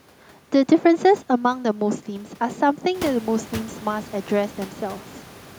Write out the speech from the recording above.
the differences among the Muslims are something the Muslims must address themselves